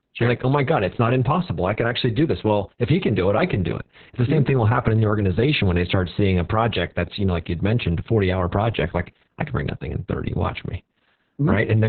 You're Like, oh my God, it's not impossible. I could actually do this. Well, if he can do it, I can do it. It's the same mm-hmm. thing will happen in the organization when they start seeing a project that's, you know, like you'd mentioned, a 40 hour project. Like, I can bring that thing in 30, watch me. Mm-hmm. Right. And